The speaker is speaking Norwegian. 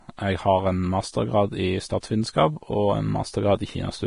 Jeg har en mastergrad i statsvitenskap og en mastergrad i kinastudier.